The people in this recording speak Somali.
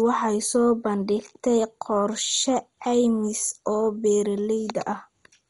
waxay soo bandhigtay qorshe caymis oo beeralayda ah.